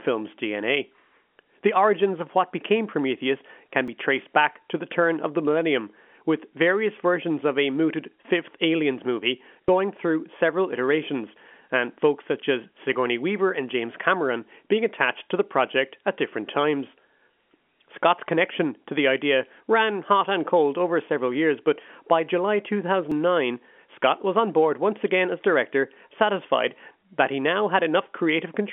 film's DNA. The origins of what became Prometheus can be traced back to the turn of the millennium, with various versions of a mooted fifth Aliens movie going through several iterations, and folks such as Sigourney Weaver and James Cameron being attached to the project at different times. Scott's connection to the idea ran hot and cold over several years, but by July 2009, Scott was on board once again as director, satisfied that he now had enough creative